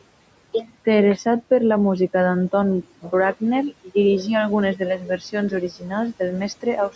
Interessat per la música d'Anton Bruckner, dirigí algunes de les versions originals del mestre